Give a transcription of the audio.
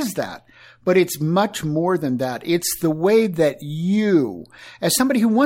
that, but it's much more than that. It's the way that you, as somebody who wants